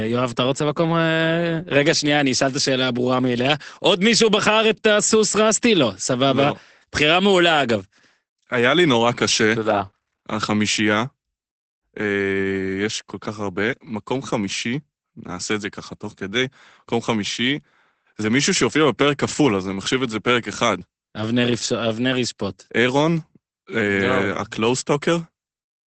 יואב, אתה רוצה מקום... אה? רגע, שנייה, אני אשאל את השאלה הברורה מאליה. עוד מישהו בחר את הסוס רסטי? לא, סבבה. לא. בחירה מעולה, אגב. היה לי נורא קשה. תודה. החמישייה. אה, יש כל כך הרבה. מקום חמישי. נעשה את זה ככה תוך כדי. מקום חמישי, זה מישהו שהופיע בפרק כפול, אז אני מחשיב את זה פרק אחד. אבנר יספוט. אירון, הקלוסטוקר.